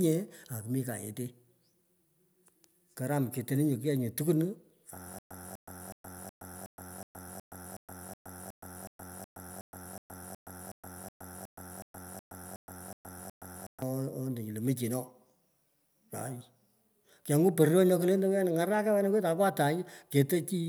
oku mi kayete. Kram nyu keteni kei nyu tukwun, aa lentenyi lo muchino, aai. Kengwan poror, nyo kolentio wena ngaraka wena, wetan ngo atai keto chi,